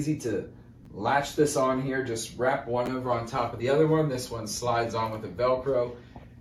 easy to latch this on here, just wrap one over on top of the other one. This one slides on with a Velcro,